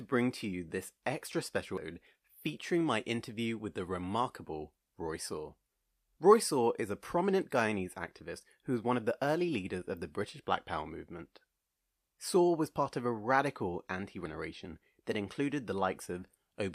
bring to you this extra special episode featuring my interview with the remarkable Roy Sawh. Roy Sawh is a prominent Guyanese activist who was one of the early leaders of the British Black Power movement. Sawh was part of a radical anti-racist generation that included the likes of Obi